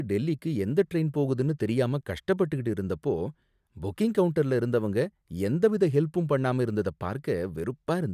டெல்லிக்கு எந்த ட்ரெயின் போகுதுனு தெரியாம கஷ்டப்பட்டுகிட்டு இருந்தப்போ, புக்கிங் கவுண்டர்ல இருந்தவங்க எந்தவித ஹெல்பும் பண்ணாம இருந்தத பார்க்க வெறுப்பா